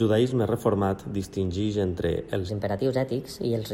judaisme reformat distingeix entre els imperatius ètics i els